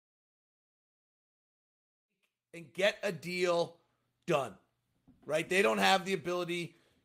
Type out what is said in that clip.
call up somebody and make and get a deal done, right? They don't have the ability